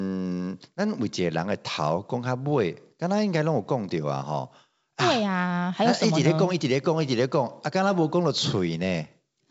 嗯，咱为一个人的头讲较尾，刚刚应该让我讲到啊，吼。对啊，还有什么？一直在讲，一直在讲，一直在讲。啊，刚刚无讲到嘴呢。